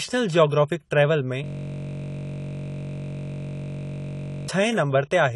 national Geographic travel में छहें नम्बरु ते आहे